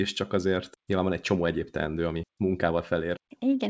mégiscsak azért nyilván van egy csomó egyéb teendő, ami munkával felér. Igen,